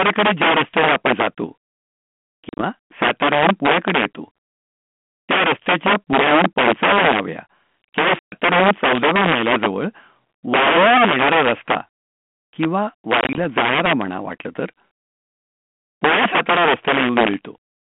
साताऱ्याकडे ज्या रस्त्यानं आपण जातो किंवा साताऱ्याहून पुण्याकडे येतो त्या रस्त्याच्या पुण्याहून पंचावन्नाव्या किंवा साताऱ्याहून चौदाव्या मैलाजवळ वाईहून येणारा रस्ता किंवा वाईला जाणारा म्हणा वाटलं तर पुणे सातारा रस्त्याला येऊन मिळतो